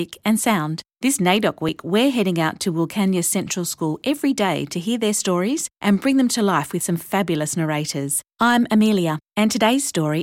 and sound. This NAIDOC Week, we're heading out to Wilcannia Central School every day to hear their stories and bring them to life with some fabulous narrators. I'm Amelia, and today's story